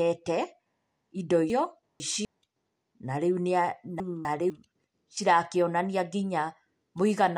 ĩrehete indo icio. Na rĩu cirakĩonania nginya mũigana